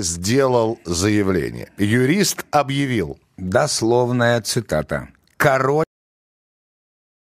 сделал заявление. Юрист объявил... Дословная цитата. «Король